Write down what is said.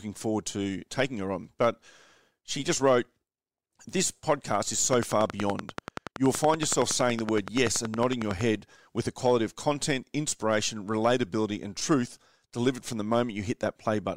looking forward to taking her on. But she just wrote, This podcast is so far beyond. You'll find yourself saying the word yes and nodding your head with the quality of content, inspiration, relatability, and truth delivered from the moment you hit that play button.